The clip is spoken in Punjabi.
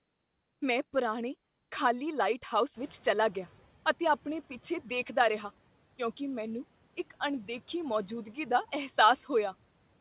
ਮੈਂ ਪੁਰਾਣੇ ਖ਼ਾਲੀ ਲਾਈਟਹਾਊਸ ਵਿੱਚ ਚੱਲਾ ਗਿਆ ਅਤੇ ਆਪਣੇ ਪਿੱਛੇ ਦੇਖਦਾ ਰਿਹਾ ਕਿਉਂਕਿ ਮੈਨੂੰ ਇੱਕ ਅਣਦੇਖੀ ਮੌਜੂਦਗੀ ਦਾ ਅਹਿਸਾਸ ਹੋਇਆ।